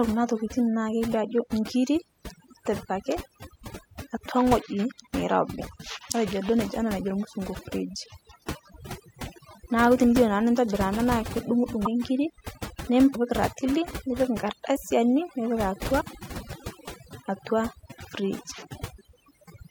kuna tokitin naa kelio ajo ngiri, naatipikaki atwa ng'oji neirobi, matejo duo ana najo lmusungu fridge, naaku tiniyeu naa nintobir ana naa idung'uduung' ngiri nimpim apik ratili nipik nkardasiani nipik aatwa atwa fridge